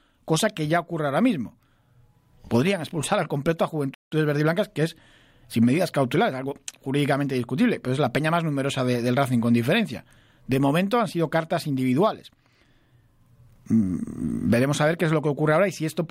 cosa que ya ocurre ahora mismo. Podrían expulsar al completo a Juventudes Verde y Blancas, que es sin medidas cautelares, algo jurídicamente discutible, pero es la peña más numerosa del Racing con diferencia. De momento han sido cartas individuales. Mm, veremos a ver qué es lo que ocurre ahora y si esto